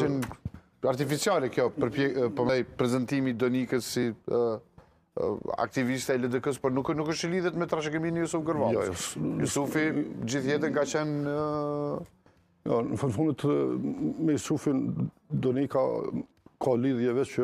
A artificiale kjo, për prezentimi Donikës si aktiviste e ldk së për nuk nuk është lidhet me trashëgimin e Jusuf Gërvall. Jo, Jusufi jo, gjithjetën ka qenë Jo, në fund fundit me Jusufin doni ka ka lidhje vetë që